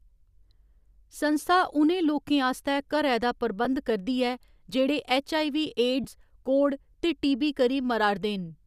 संस्था उ'नें लोकें आस्तै घरें दा प्रबंध करदी ऐ जेह्‌‌ड़े ऐच्च.आई.वी., एड्स, कोढ़ ते टी.बी. करी मरा'रदे न।